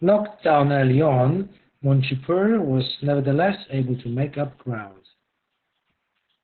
Knocked down early on, Monshipour was nevertheless able to make up ground.